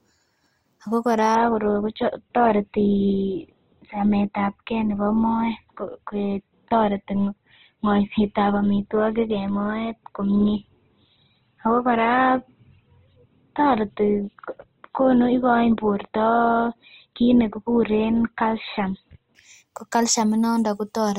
Ako kora koroi kotoreti chametabgee nebo moet koik toreti ng'oisetab amitwogik en moet komie. Ako kora toreti konu ikoin borto kit nekikuren calcium ko calcium inondo kotoreti